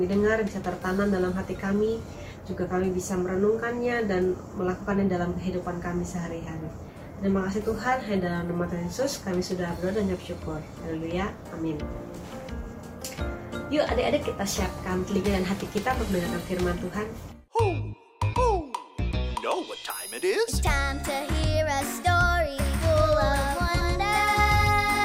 dengar bisa tertanam dalam hati kami juga kami bisa merenungkannya dan melakukannya dalam kehidupan kami sehari-hari. Terima kasih Tuhan, hanya dalam nama Tuhan Yesus kami sudah berdoa dan bersyukur. Haleluya, amin. Yuk adik-adik kita siapkan telinga dan hati kita untuk mendengarkan firman Tuhan. Who, who, know what time it is? It's time to hear a story.